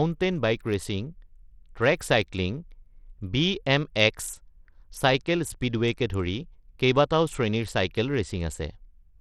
Mountain bike racing, track cycling, BMX., cycle স্পীডৱেকে ধৰি কেইবাটাও শ্ৰেণীৰ চাইকেল ৰেচিং আছে।